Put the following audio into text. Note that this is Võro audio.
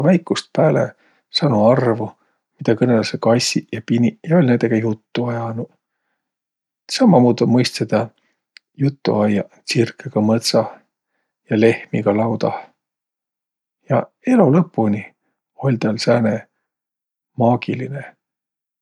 väikust pääle saanuq arvo, midä kõnõlõsõq kassiq ja piniq ja oll' näidega juttu ajanuq. Sammamuudu mõistsõ tä juttu ajjaq tsirkõga mõtsah ja lehmiga laudah ja elo lõpuni oll' täl sääne maagilinõ